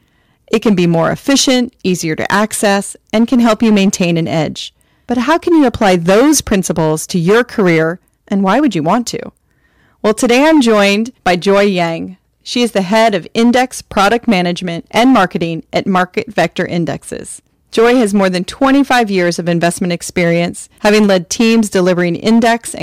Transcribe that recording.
It can be more efficient, easier to access, and can help you maintain an edge. But how can you apply those principles to your career, and why would you want to? Well, today I'm joined by Joy Yang, she is the head of index product management and marketing at MarketVector Indexes. Joy has more than 25 years of investment experience, having led teams delivering index